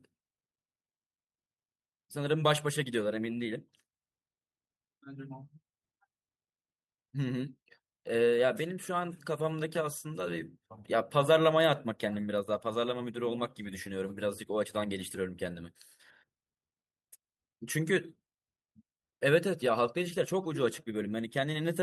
sanırım baş başa gidiyorlar emin değilim. Hı hı. E, ya benim şu an kafamdaki aslında bir, ya pazarlamaya atmak kendimi biraz daha. Pazarlama müdürü olmak gibi düşünüyorum. Birazcık o açıdan geliştiriyorum kendimi. Çünkü Evet evet ya halkla ilişkiler çok ucu açık bir bölüm. Yani kendini ne